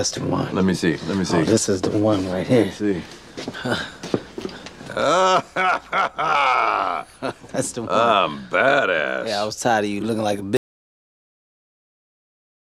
the one. Let me see. Let me see. Oh, this is the one right here. Let me see. that's the one. I'm badass. Yeah, I was tired of you looking like a bitch.